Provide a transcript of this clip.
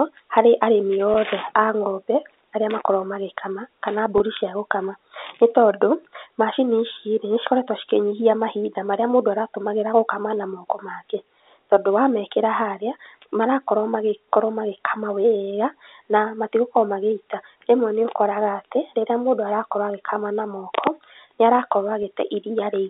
harĩ arĩmi othe a ng'ombe, arĩa makoragwo magĩkama, kana mbũri cia gũkama, nĩtondũ, macini ici rĩ, nĩcikoretwo cikĩnyihia mahinda marĩa mũndũ aratũmagĩra gũkama na moko make, tondũ wamekĩra harĩa, marakorwo magĩkorwo magĩkama wega, na matigũkorwo magĩita, na rĩmwe nĩũkoraga atĩ, rĩrĩa mũndũ arakorwo agĩkama na moko, nĩarakorwo agĩte iria rĩingĩ